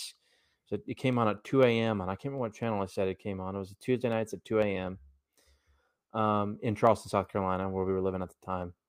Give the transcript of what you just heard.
So it came on at 2 a.m. and I can't remember what channel I said it came on. It was Tuesday nights at 2 a.m. Um, in Charleston, South Carolina, where we were living at the time.